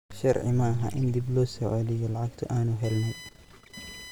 Sharci maaha in dib loo soo celiyo lacagtii aanu helnay.